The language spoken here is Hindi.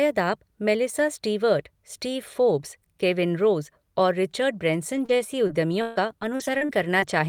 आप Melissa Stewart, Steve Forbes, Kevin Rose और रिचर्ड ब्रैनसन जैसे उद्यमियों का अनुसरण करना